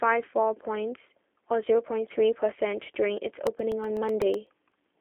five four points or zero points three per cent to during its opening on Monday